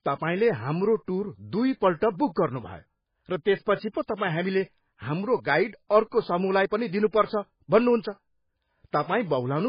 तपाईँले हाम्रो टुर दुईपल्ट बुक गर्नुभयो र त्यसपछि पो तपाईँ हामीले हाम्रो गाइड अर्को समूहलाई पनि दिनुपर्छ भन्नुहुन्छ। तपाईँ बहुलाउनुभयो